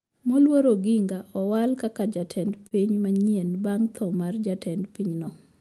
Moluor oginga owal kaka jatend piny manyien bang` tho mar jatend piny no